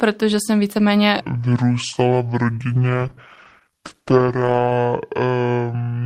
protože jsem víceméně vyrůstala v rodině, která um,